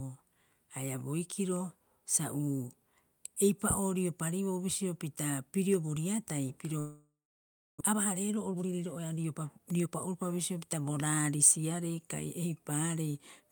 haia boikiro sa uu eipa'oo riopariboo bisio pita pirio bo riatai piro aba- hareeroo oru bo riiriiro'oea riopa- riopa'uropa bisio pita bo raarisiarei kai eipaarei,